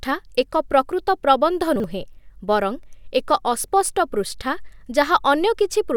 ଏକ ପ୍ରକୃତ ପ୍ରବନ୍ଧ ନୁହେଁ ବରଂ ଏକ ଅସ୍ପଷ୍ଟ ପୃଷ୍ଠା ଯାହା ଅନ୍ୟ କିଛି